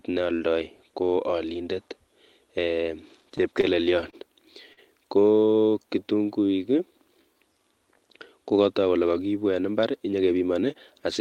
neoldo ko olindet eeh chepkelelion, ko kitung'uik i kokotok kolee kokiibu en imbar inyokebimoni